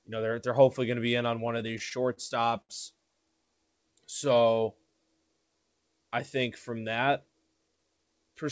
You know, they're, they're hopefully going to be in on one of these shortstops. So I think from that